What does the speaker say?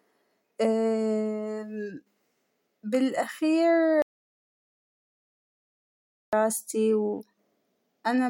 بالأخير دراستى ووا- ، أنا